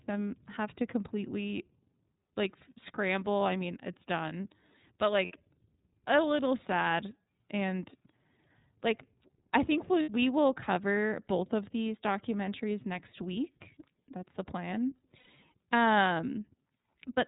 them have to completely like f- scramble. I mean, it's done. But like a little sad and like I think we, we will cover both of these documentaries next week. That's the plan. Um, but